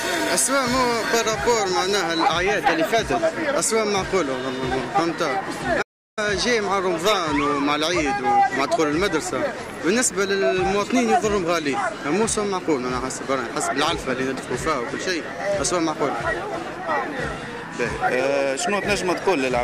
اسوام بارابور معناها الاعياد اللي فاتت اسوام معقوله فهمت اما جاي مع رمضان ومع العيد ومع دخول المدرسه بالنسبه للمواطنين يضرهم غالي موسم معقول انا حسب حسب العلفه اللي ندخلوا فيها وكل شيء اسوام معقول آه شنو تنجم تقول